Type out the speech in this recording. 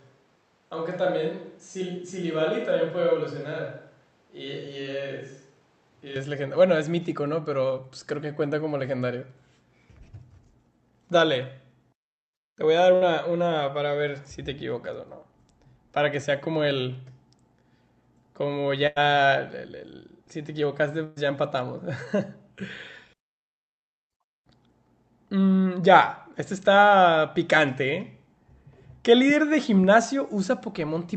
Aunque también Sil Silivali también puede evolucionar. Y, y es. Y es legendario. Bueno, es mítico, ¿no? Pero pues, creo que cuenta como legendario. Dale. Te voy a dar una, una para ver si te equivocas o no. Para que sea como el, como ya, el- el- si te equivocaste, pues ya empatamos. Mm, ya, este está picante, ¿eh? ¿Qué líder de gimnasio usa Pokémon